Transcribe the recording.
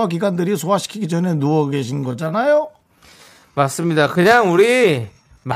기관들이 소화시키기 전에 누워 계신 거잖아요. 맞습니다. 그냥 우리